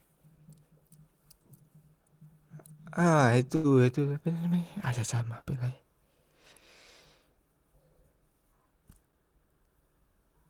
a itu he tu ape namenye, ay cacam ape la ye